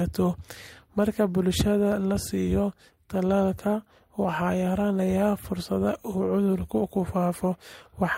Marka bulshada la siiyo talaalka, waxaa yaraanaya fursadda uu cudurku ku faafo,